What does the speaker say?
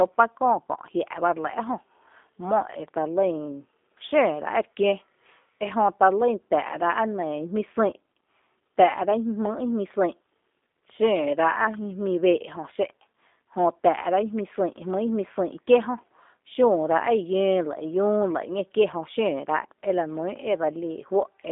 sóopa köö kö’ jia’ba re lɇ ejö, mó etalýn ere xǿǿ rá’ ere kiǿö, ejö talýn tⱥⱥ’rá’ ijmí xïí’ tⱥⱥ’rá’ jmýy’ ijmí xïí’, xǿǿrá’ ijmí bée’ jö xé’n jö tⱥⱥ’rá’ jmýy’ ijmí xïí’ kié jö, xǿö rá’ yǿö lɇ’ yüü lɇ ´ñee kie jö xǿö rá’ lanún e dselí juó’